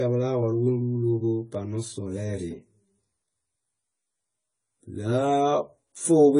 ya pɨ láa pɔrʊ pɨ ŋ ru pɨ lóo pwo panosɔlairɩɩ Pɨ láa fʊʊ pɨ